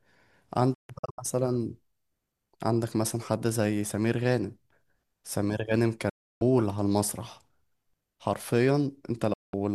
عندك بقى مثلا عندك مثلا حد زي سمير غانم سمير غانم كان غول على المسرح حرفيا انت لو